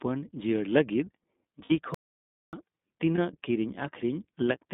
coupon ᱡᱤᱭᱟᱹᱲ ᱞᱟᱹᱜᱤᱫ ᱡᱤᱤ ᱠᱷᱚᱱ ᱛᱤᱱᱟᱹᱜ ᱠᱤᱨᱤᱧ ᱟᱹᱠᱷᱨᱤᱧ ᱞᱟᱹᱜᱛᱤ